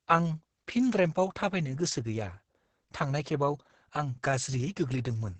आं फिन रेम्पआव थाबायनो गोसो गैया। थांनाय खेबाव आं गाज्रियै गोग्लैदोंमोन।